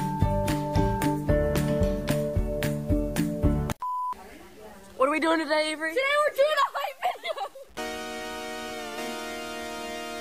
we doing today, Avery? Today we're doing a hype video!